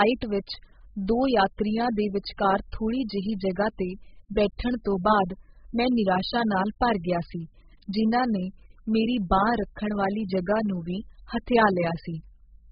Flight ਵਿਚ ਦੋ ਯਾਤਰੀਆਂ ਦੇ ਵਿਚਕਾਰ ਥੋੜੀ ਜਿਹੀ ਜਗ੍ਹਾ 'ਤੇ ਬੈਠਣ ਤੋਂ ਬਾਅਦ ਮੈਂ ਨਿਰਾਸ਼ਾ ਨਾਲ ਭਰ ਗਿਆ ਸੀ ਜਿਨ੍ਹਾਂ ਨੇ ਮੇਰੀ ਬਾਂਹ ਰੱਖਣ ਵਾਲੀ ਜਗ੍ਹਾ ਨੂੰ ਵੀ ਹਥਿਆ ਲਿਆ ਸੀ।